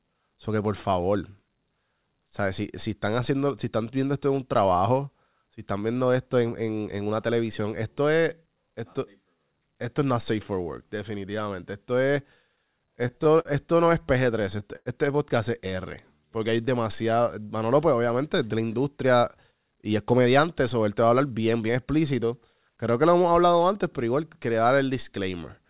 Eso que por favor, ¿sabes? Si, si, están haciendo, si están viendo esto en un trabajo, si están viendo esto en, una televisión, esto es, esto, esto es not safe for work, definitivamente. Esto es esto, no es PG-13, este, podcast es R. Porque hay demasiado. Manolo, pues obviamente de la industria y es comediante, sobre él te va a hablar bien, bien explícito. Creo que lo hemos hablado antes, pero igual quería dar el disclaimer.